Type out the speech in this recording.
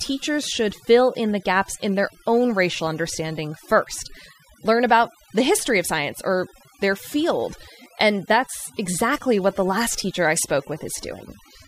teachers should fill in the gaps in their own racial understanding first. Learn about the history of science or their field. And that's exactly what the last teacher I spoke with is doing.